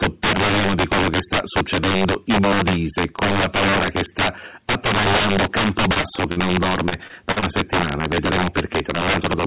parleremo di quello che sta succedendo in Molise con la paura che sta attanagliando Campobasso che non dorme da una settimana e vedremo perché. Tra l'altro